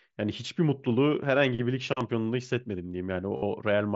yani hiçbir mutluluğu herhangi bir lig şampiyonluğunda hissetmedim diyeyim. Yani o Real